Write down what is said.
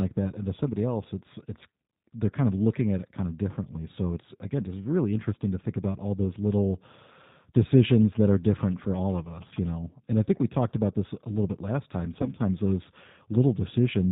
like that. And to somebody else, it's it's they're kind of looking at it kind of differently. So it's again just really interesting to think about all those little decisions that are different for all of us, you know. And I think we talked about this a little bit last time. Sometimes those little decisions,